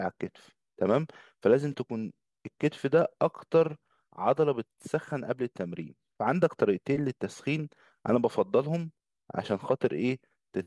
على الكتف تمام فلازم تكون الكتف ده اكتر عضله بتسخن قبل التمرين فعندك طريقتين للتسخين انا بفضلهم عشان خاطر ايه تت-